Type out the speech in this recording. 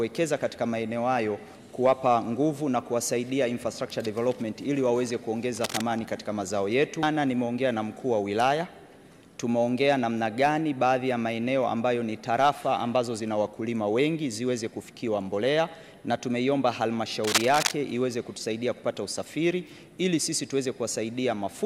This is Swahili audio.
wamewekeza katika maeneo hayo kuwapa nguvu na kuwasaidia infrastructure development ili waweze kuongeza thamani katika mazao yetu. Jana nimeongea na mkuu wa wilaya tumeongea namna gani baadhi ya maeneo ambayo ni tarafa ambazo zina wakulima wengi ziweze kufikiwa mbolea, na tumeiomba halmashauri yake iweze kutusaidia kupata usafiri ili sisi tuweze kuwasaidia mafuta